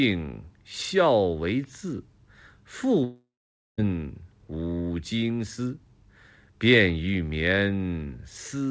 姓，孝为字，父翩五经丝，便欲眠思